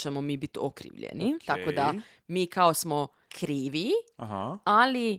ćemo mi biti okrivljeni. Tako da mi kao smo krivi, ali